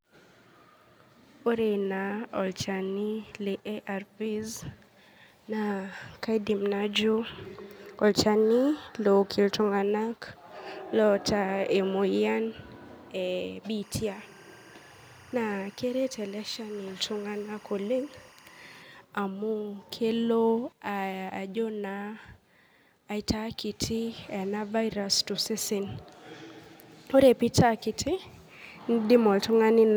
Ore na olchani le arvs na kaidim najo olchani ook ltung'anak ooata enoyian e bitia. Nakeret eleshani ltung'anak oleng'amu kelo aitaa kiti ena virus ore pitaakiti nidim na oltung'ani